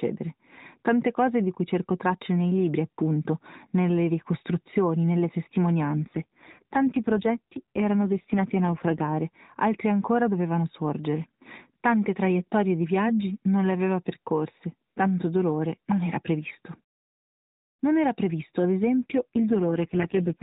succedere, tante cose di cui cerco tracce nei libri, appunto, nelle ricostruzioni, nelle testimonianze. Tanti progetti erano destinati a naufragare, altri ancora dovevano sorgere. Tante traiettorie di viaggi non le aveva percorse, tanto dolore non era previsto. Non era previsto, ad esempio, il dolore che le avrebbe